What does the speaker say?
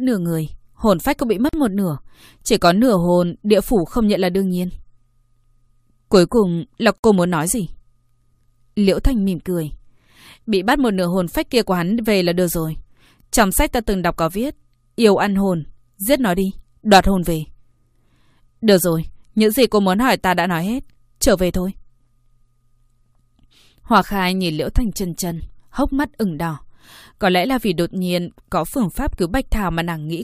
nửa người, hồn phách cũng bị mất một nửa. Chỉ có nửa hồn, địa phủ không nhận là đương nhiên. Cuối cùng là cô muốn nói gì? Liễu Thành mỉm cười. Bị bắt một nửa hồn phách kia của hắn về là được rồi. Trong sách ta từng đọc có viết, yêu ăn hồn, giết nó đi, đoạt hồn về. Được rồi, những gì cô muốn hỏi ta đã nói hết, trở về thôi. Hòa Khai nhìn Liễu thanh chân chân, hốc mắt ửng đỏ. Có lẽ là vì đột nhiên có phương pháp cứu Bạch Thảo mà nàng nghĩ